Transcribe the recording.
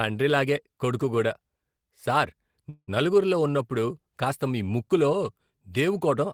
తండ్రిలాగే, కొడుకు కూడా. సార్, నలుగురిలో ఉన్నప్పుడు కాస్త మీ ముక్కులో దేవుకోవడం